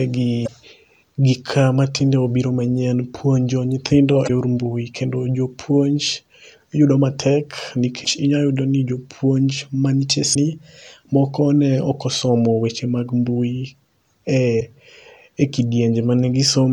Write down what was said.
gi gik matinde obiro manyien, puonjo nyithindo yor mbui kendo jopuonj winjo matek nikech niyalo yudo ni jopuonj manitie sani moko neok osomo weche mag mbui e kidienje mane gisome